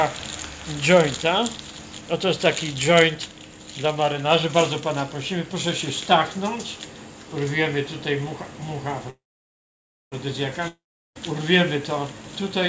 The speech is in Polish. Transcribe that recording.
jointa. Oto no jest taki joint dla marynarzy, bardzo Pana prosimy, proszę się stachnąć. Urwiemy tutaj mucha, mucha afrodyzjakalna, urwiemy to tutaj